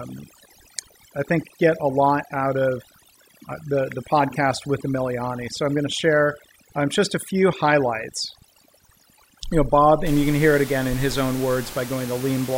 um, I think, get a lot out of uh, the the podcast with Emiliani. So I'm going to share um, just a few highlights. You know, Bob, and you can hear it again in his own words by going to